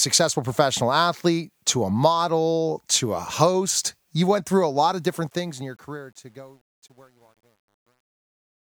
successful professional athlete, to a model, to a host. You went through a lot of different things in your career to go to where you are today. Am I correct?